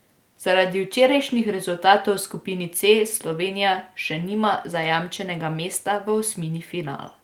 Zaradi včerajšnjih rezultatov v skupini C Slovenija še nima zajamčenega mesta v osmini finala.